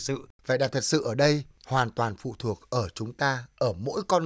sự vẻ đẹp thật sự ở đây hoàn toàn phụ thuộc ở chúng ta ở mỗi con